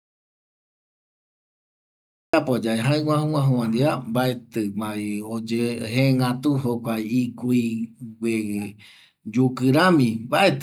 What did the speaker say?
yayapo yave jaƚgüaju guajuva mbaetƚmavi jengätu jokua yukƚ ikuigue rami mbaetƚma